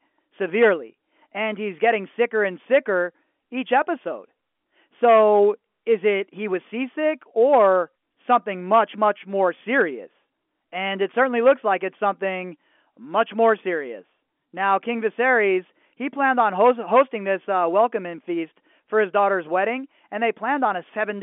severely and he's getting sicker and sicker each episode. So is it he was seasick or something much, much more serious? And it certainly looks like it's something much more serious. Now, King Viserys, he planned on host- hosting this uh, welcoming feast for his daughter's wedding, and they planned on a seven